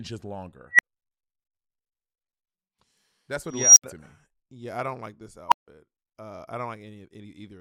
inches longer. That's what like d- to me. Yeah, I don't like this outfit. Uh, I don't like any, any either